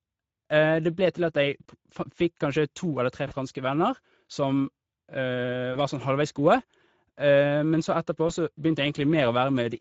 det ble til at jeg po fa fikk kanskje to eller tre franske venner som var sånn halvveis gode, men så etterpå så begynte jeg egentlig mer å være med de